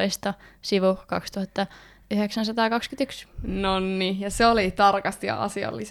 sivu 2921. No niin, ja se oli tarkasti ja asiallisesti.